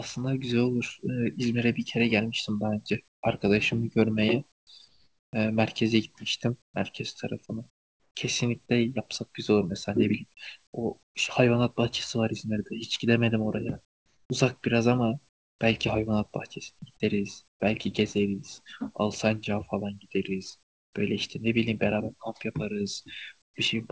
Aslında güzel olur. Ee, İzmir'e bir kere gelmiştim daha önce. Arkadaşımı görmeye. e, merkeze gitmiştim. Merkez tarafına. Kesinlikle yapsak güzel olur mesela ne bileyim. O şu hayvanat bahçesi var İzmir'de. Hiç gidemedim oraya. Uzak biraz ama belki hayvanat bahçesine gideriz. Belki gezeriz. Alsancak'a falan gideriz. Böyle işte ne bileyim beraber kamp yaparız. Bir şey